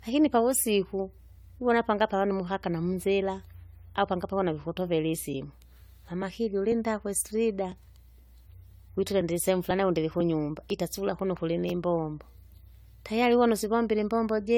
Lakini pavusiku wiwona apanga pavanu muhaka namunzira, apangapa avana vikutovela isimu, mamakili ulindakwe Istrida witire ndirisehemu furani au ndiri kunyumba, itasikula kuno kulinimbombo, tayari wuna sivombile imbombo